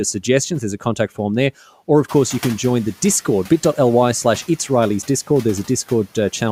suggestions. There's a contact form there. Or, of course, you can join the Discord, bit.ly slash it's Riley's Discord. There's a Discord uh, channel